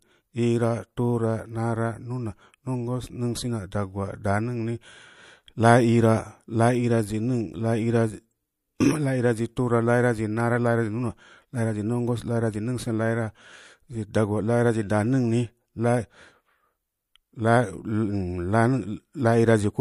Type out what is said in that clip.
iira toora, naara, nuna, nongos, ningsena, dagula, daningni laa-iira, laa-iira-je-ningn, laa-iira-je-iira, laa-iira-je-toora, laa-iira-je-naara, laa-iira-je-nuna, laa-iira-je-nongos, laa-iira-je-ningsena, laa-iira-je-dagula, laa-iira-je-daningni, laa-laa-laa-laa -iira-je-kob.